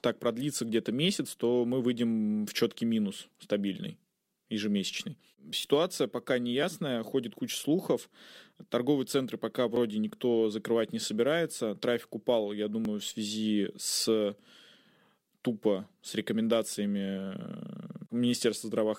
так продлится где-то месяц, то мы выйдем в четкий минус стабильный ежемесячный. Ситуация пока не ясная, ходит куча слухов. Торговые центры пока вроде никто закрывать не собирается. Трафик упал, я думаю, в связи с тупо с рекомендациями э, Министерства